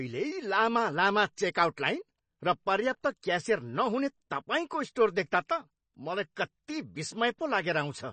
जहिल्यै लामा लामा चेकआउट लाइन र पर्याप्त क्यासियर नहुने तपाईँको स्टोर देख्दा त मलाई कत्ति विस्मय पो लागेर आउँछ।